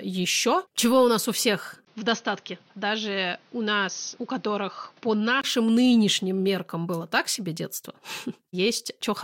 еще, чего у нас у всех в достатке. Даже у нас, у которых по нашим нынешним меркам было так себе детство, есть что